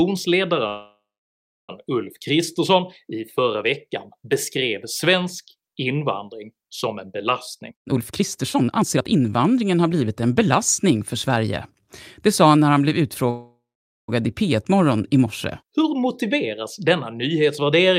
oppositionsledaren Ulf Kristersson i förra veckan beskrev svensk invandring som en belastning. Ulf Kristersson anser att invandringen har blivit en belastning för Sverige. Det sa han när han blev utfrågad i P1 Morgon i morse. Hur motiveras denna nyhetsvärdering?